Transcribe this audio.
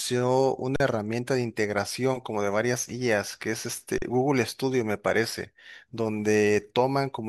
lanzó una herramienta de integración como de varias IAs, que es este Google Studio, me parece, donde toman como